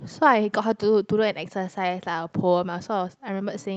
so I got her to to do an exercise lah a poem ah so I was I remembered saying